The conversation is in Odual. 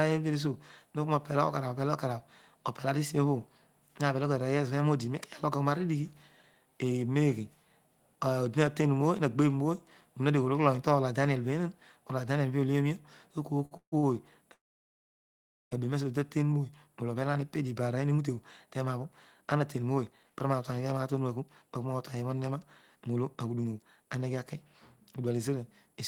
obho iditesur hoghol roopela okara bkarab opela, tesnobhoby ha bhe loge marooy ezost ena odi roikewa alokiomys roidighi ebume ghe odoma tenroovy nagbemory, hagbesh nooy so koorkooy nezo odi tateny ooy rooru obhelami terpasa amaten dooy panatashi gatua mibhe vetog omurog kama agbi potua ibaa onoh enaa, roolo aghudur obho emeghe aki odual ezira